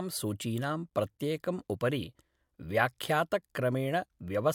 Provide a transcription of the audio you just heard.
सूचीनां प्रत्येकम् उपरि व्याख्यातक्रमेण